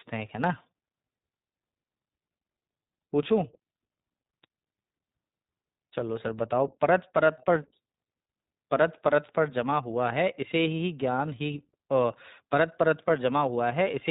पूछते हैं है ना पूछूं चलो सर बताओ परत परत पर परत परत पर जमा हुआ है इसे ही ज्ञान ही अ, परत परत पर जमा हुआ है इसे